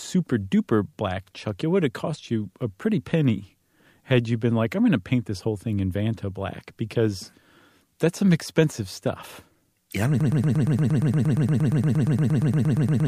super duper black, Chuck, it would have cost you a pretty penny had you been like, I'm going to paint this whole thing in Vanta black because that's some expensive stuff. Yeah, I don't know.